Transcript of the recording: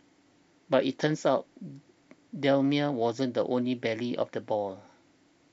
but it turns out Daimler wasn't the only belle of the ball